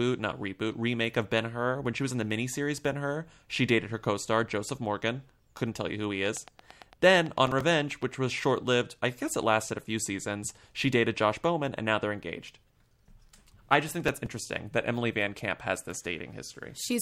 not reboot, remake of Ben Hur, when she was in the miniseries Ben Hur, she dated her co star, Joseph Morgan. Couldn't tell you who he is. Then on Revenge, which was short lived, I guess it lasted a few seasons, she dated Josh Bowman and now they're engaged. I just think that's interesting that Emily Van Camp has this dating history. She's